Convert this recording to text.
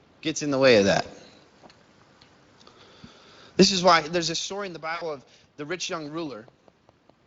gets in the way of that. This is why there's a story in the Bible of the rich young ruler.